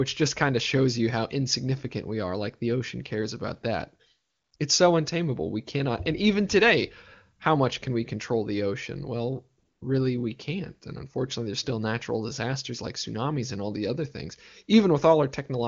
which just kind of shows you how insignificant we are. Like the ocean cares about that. It's so untamable. We cannot, and even today, how much can we control the ocean? Well, really we can't. And unfortunately, there's still natural disasters like tsunamis and all the other things. Even with all our technological